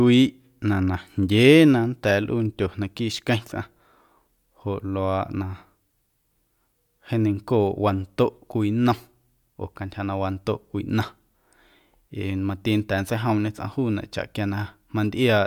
cachuiiꞌ ꞌnaⁿ najndyee na nlꞌuu na nndyo naquiiꞌ xqueⁿ tsꞌaⁿ joꞌ luaaꞌ na jeeⁿ neiⁿncooꞌ wandoꞌ cwii nnom oo cantyja na wandoꞌ cwii ꞌnaⁿ ee mati nnda̱a̱ nntseijoomꞌñe tsꞌaⁿ juunaꞌ chaꞌ quia na mantꞌiaaꞌ